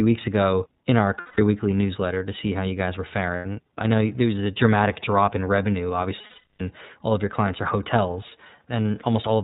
weeks ago in our Courier Weekly newsletter to see how you guys were faring. I know there was a dramatic drop in revenue, obviously, given all of your clients are hotels, and almost all of